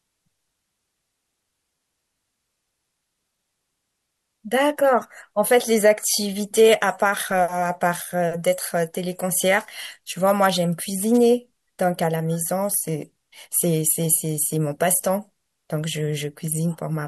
D'accord. En fait, les activités, à part, euh, à part euh, d'être euh, téléconcière, tu vois, moi, j'aime cuisiner. Donc, à la maison, c'est, c'est, c'est, c'est, c'est mon passe-temps. Donc, je, je cuisine pour ma,